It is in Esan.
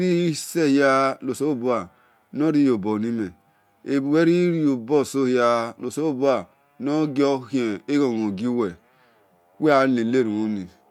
riri se- hia nosenobua nor ri yobor nimel ebuwel riri riobor yi nia nor khie ghon-ghon giv wel wel gha ne- nerumhuni